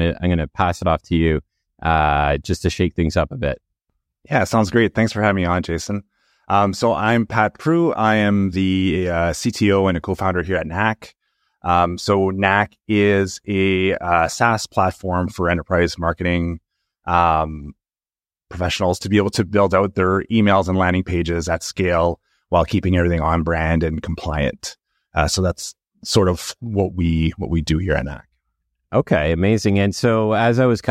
gonna I'm gonna pass it off to you uh, just to shake things up a bit. Yeah, sounds great. Thanks for having me on, Jason. Um, so I'm Pat Proulx. I am the uh, CTO and a co-founder here at Knack. Um, so Knack is a uh, SaaS platform for enterprise marketing um, professionals to be able to build out their emails and landing pages at scale while keeping everything on brand and compliant. Uh, so that's sort of what we what we do here at Knack. Okay, amazing. And so as I was